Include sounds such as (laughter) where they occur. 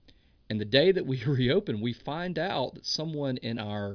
And the day that we (laughs) reopen, we find out that someone in our